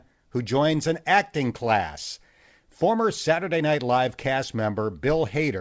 who joins an acting class. Former Saturday Night Live cast member Bill Hader